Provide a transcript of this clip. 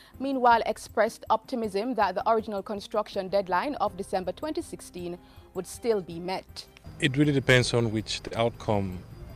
meanwhile expressed optimism that the original construction deadline of December 2016 would still be met. It really depends on which the outcome